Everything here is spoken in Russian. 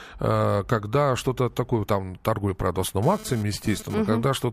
э, когда что-то такое, там, торговля, правда, акциями, естественно, угу. когда что-то